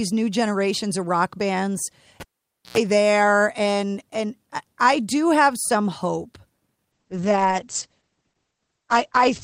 these new generations of rock bands they there and and I do have some hope that I I